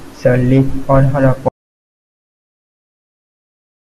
Sirleaf or her opponent,